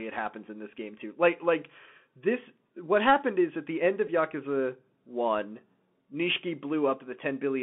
it happens in this game too. Like like this what happened is at the end of Yakuza 1, Nishiki blew up the 10 billion